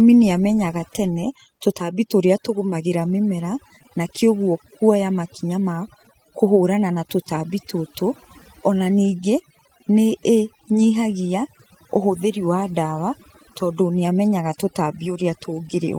nĩamenyaga tene, tũtambi tũrĩa tũgũmagĩra mĩmera, na kĩũguo kuoya makinya ma kũhũrana na tũtambu tũtũ, ona ningĩ, nĩ ĩ nyihagia, ũhũthĩri wa ndawa, tondũ nĩamenyaga tũtambi ũrĩa